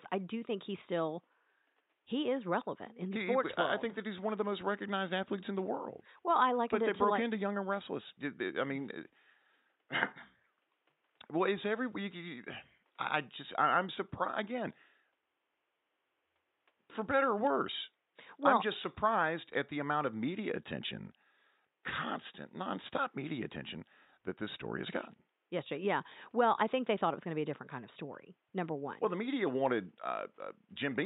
I do think he still he is relevant in the he, sports world. I think that he's one of the most recognized athletes in the world. Well, I like but it. they broke like, into Young and Restless. I mean, well, it's every week. I just, I'm surprised again, for better or worse. Well, I'm just surprised at the amount of media attention, constant, nonstop media attention that this story has gotten. Yesterday, yeah. Well, I think they thought it was going to be a different kind of story. Number one. Well, the media wanted uh, uh, Jim Beam